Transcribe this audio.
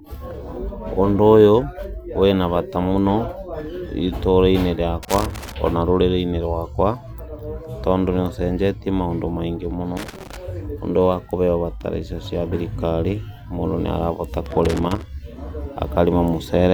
Ũndũ ũyũ wĩna bata mũno itũrainĩ rĩakwa ona rũrĩrĩinĩ rakwa tondũ nĩũcenjetie maũndũ maingĩ mũno nĩ ũndũ wa kũbeo bataraitha cia thirikari mũndũ nĩarabota kũrĩma akarĩma mũcere